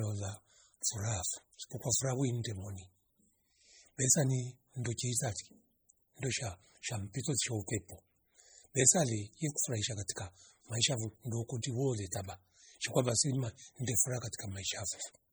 miola furaha fu isipokuwa furaha windemoni besa ni nduchi isakichi ndosha shampito suzsho upepo besa le ivu kufurahisha katika maisha vo ndo kundi woletaba shikwaba sirima nde furaha katika maisha fofo